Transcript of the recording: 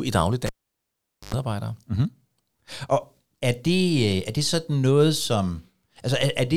i dagligdagen medarbejdere. Mm-hmm. Og er det, øh, er det sådan noget som... Altså er, er,